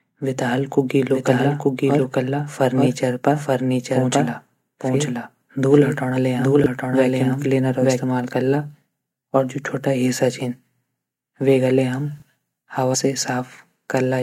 वेथे हल्कू गीलू कला फर्नीचर पर पोछला। फिर धूल हटोला ले हम वैक्यूम क्लीनर इस्तेमाल कला। और जू छुटा हिस्सा छन। वे कल हम हवा से साफ कला